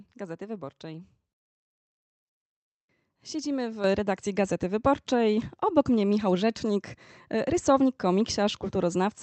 Gazety Wyborczej. Siedzimy w redakcji Gazety Wyborczej. Obok mnie Michał Rzecznik, rysownik, komiksiarz, kulturoznawca,